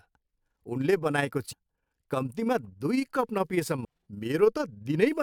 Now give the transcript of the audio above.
उनले बनाएको कम्तीमा दुई कप नपिएसम्म मेरो त दिनै